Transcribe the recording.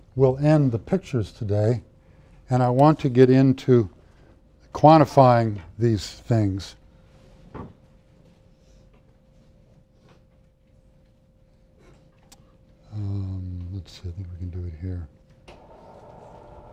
we'll end the pictures today, and I want to get into quantifying these things. Um, let's see, I think we can do it here.